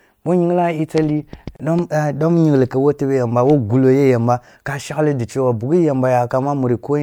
bo nyingla itali nong e dom nyingli ke wo tebe yamba wo gullo ye yamba ka shaghi da shewa bughi yamba yakham a mun koye